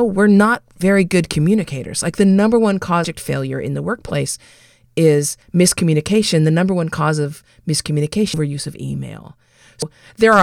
we're not very good communicators. Like the number one cause project failure in the workplace is miscommunication. The number one cause of miscommunication overuse of email. there are